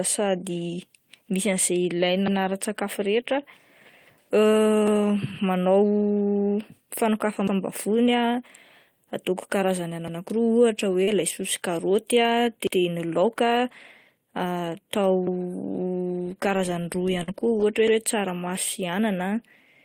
sady misy izay ilaina ara-tsakafo rehetra, manao fanokafam-bavony ah, ataoko karazany anakiroa ohatra hoe laiso sy karoty, de ny laoka atao karazany roa ihany koa ohatra hoe tsaramaso sy anana,